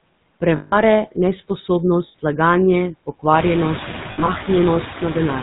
Prevare, nesposobnost, laganje, pokvarjenost, mahnjenost na denar.